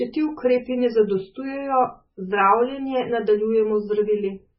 Če ti ukrepi ne zadostujejo, zdravljenje nadaljujemo z zdravili.